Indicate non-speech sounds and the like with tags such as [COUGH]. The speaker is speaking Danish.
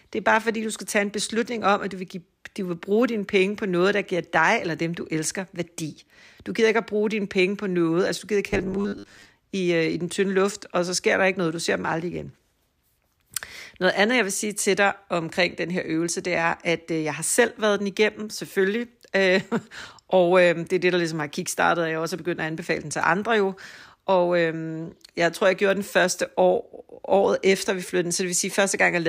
Det er bare fordi, du skal tage en beslutning om, at du vil, give, du vil bruge dine penge på noget, der giver dig eller dem, du elsker, værdi. Du gider ikke at bruge dine penge på noget, altså du gider ikke hælde dem ud i, øh, i den tynde luft, og så sker der ikke noget, du ser dem aldrig igen. Noget andet, jeg vil sige til dig omkring den her øvelse, det er, at øh, jeg har selv været den igennem, selvfølgelig. Øh, [LAUGHS] og øh, det er det, der ligesom har kickstartet, og jeg også er begyndt at anbefale den til andre jo. Og øh, jeg tror, jeg gjorde den første år, året efter vi flyttede den, så det vil sige, første gang jeg